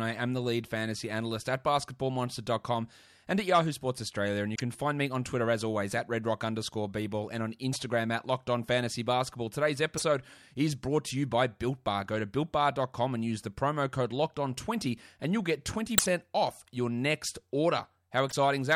I am the lead fantasy analyst at basketballmonster.com and at Yahoo Sports Australia. And you can find me on Twitter as always at redrock underscore bball and on Instagram at Locked On Fantasy Basketball. Today's episode is brought to you by Built Bar. Go to builtbar.com and use the promo code Locked On 20 and you'll get 20% off your next order. How exciting is that?